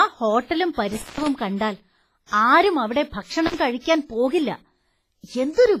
ഹോട്ടലും പരിസരവും കണ്ടാല്‍ ആരും അവിടെ ഭക്ഷണം കഴിക്കാന്‍ പോകില്ല, എന്തൊരു